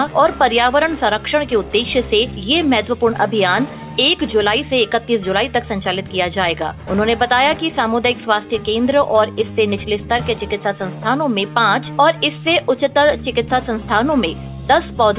और पर्यावरण संरक्षण के उद्देश्य ऐसी ये महत्वपूर्ण अभियान एक जुलाई से इकतीस जुलाई तक संचालित किया जाएगा उन्होंने बताया कि सामुदायिक स्वास्थ्य केंद्र और इससे निचले स्तर के चिकित्सा संस्थानों में पाँच और इससे उच्चतर चिकित्सा संस्थानों में दस पौधे